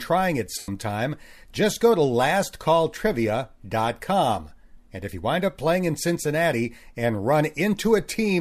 trying it sometime, just go to lastcalltrivia.com. And if you wind up playing in Cincinnati and run into a team